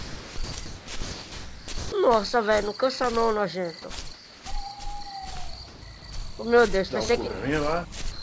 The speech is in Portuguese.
Nossa, velho. Não cansa não, nojento. Oh, meu Deus, pensei que...